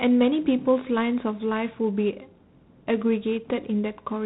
and many people's lines of life will be aggregated in that